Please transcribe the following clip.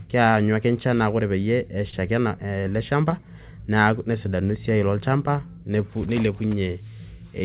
keanyu ake enchan, naa ore teneshaki ele shamba nesidanu esiai olchamba, nilepunyie